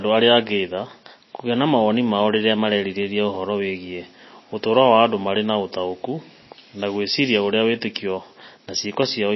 andũ arĩa angĩ tha, kũgĩa na mawoni mao rĩrĩa marerirĩria ũhoro wĩgiĩ ũtũũro wa andũ marĩ na ũtaũku, na gwĩciria ũrĩa wĩtĩkio na ciĩko ciao